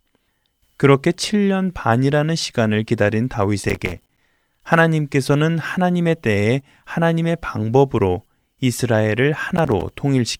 그렇게 7년 반이라는 시간을 기다린 다윗에게 하나님께서는 하나님의 때에 하나님의 방법으로 이스라엘을 하나로